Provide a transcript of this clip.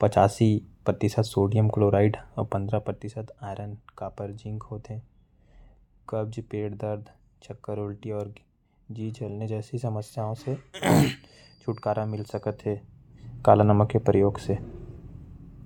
संतुलित मात्र में रहेल।